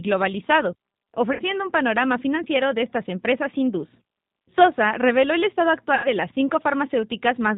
globalizado, ofreciendo un panorama financiero de estas empresas hindús. Sosa reveló el estado actual las cinco farmacéuticas más